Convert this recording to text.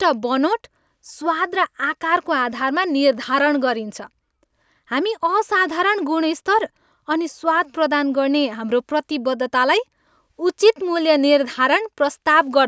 बनोट, स्वाद र आकारको आधारमा निर्धारण गरिन्छ। हामी असाधारण गुणस्तर अनि स्वाद प्रदान गर्ने हाम्रो प्रतिबद्धतालाई उचित मूल्य निर्धारण प्रस्ताव